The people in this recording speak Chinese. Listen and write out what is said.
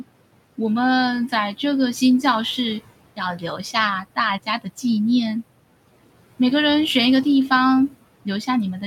”我们在这个新教室要留下大家的纪念。每个人选一个地方，留下你们的